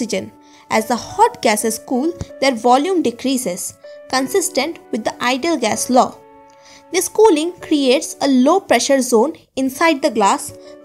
oxygen. As the hot gases cool, their volume decreases, consistent with the ideal gas law. This cooling creates a low pressure zone inside the glass